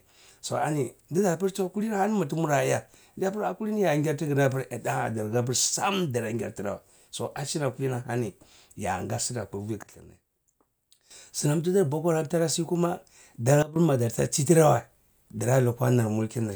so ani nda hapr har kulini mitmura sya ndya pr kulini ya ngyar tgr yapr inaa dar hapr sam darang yar trawae so ashaa kalini ahani ni yange, sdora akwa vi kthrni nam tdar boko haram ttargsi ma darapr madar ta tchitra wae